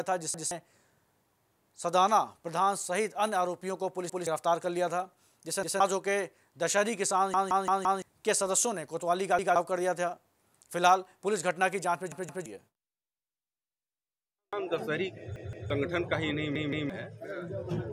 था जिसमें सदाना प्रधान सहित अन्य आरोपियों को पुलिस ने गिरफ्तार कर लिया था जिसे नाराज होकर दशहरी किसान यूनियन के सदस्यों ने कोतवाली का घेराव कर दिया था फिलहाल पुलिस घटना की जांच में जुटी हुई है दशहरी संगठन का ही नहीं मामला है